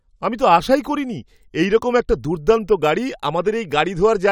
আমি তো আশাই করিনি এইরকম একটা দুর্দান্ত গাড়ি আমাদের এই গাড়ি ধোয়ার